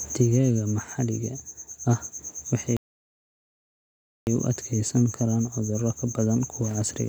Digaagga maxalliga ah waxay u adkeysan karaan cudurro ka badan kuwa casriga